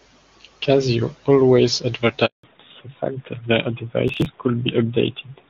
Casio always advertised the fact that their devices could be updated.